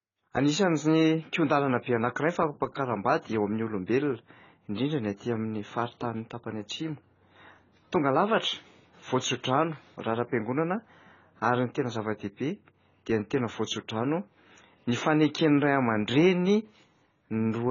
Anisan'z- ny kihon-dàlana be anankiray ny fampakaram-bady eo amin'ny olombelona indrindra ny aty amin'ny faritany tapany atsimo. Tonga lafatra: voatsodrano raha ara-piangonana ary ny tena zavadehibe dia ny tena voatsodrano, ny faneken'ny ray aman-dreny ny roa